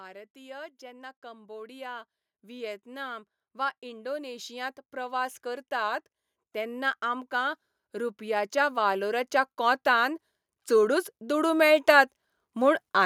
भारतीय जेन्ना Cambodia, Vietnam वा इंडोनेशियांत प्रवास करतात तेन्ना आमकां रूपयाच्या वालोराच्या कोंतान चडूच दुडू मेळटात म्हूण